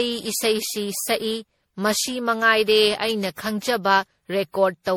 ꯑꯩ ꯏꯁꯩꯁꯤ ꯁꯛꯢ, ꯃꯁꯤ ꯃꯉꯥꯏꯔꯦ ꯑꯩꯅ ꯈꯪꯖꯕ ꯔꯦꯀꯣꯔꯗ